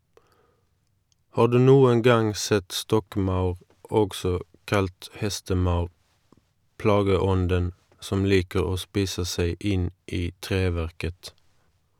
Har du noen gang sett stokkmaur, også kalt hestemaur, plageånden som liker å spise seg inn i treverket?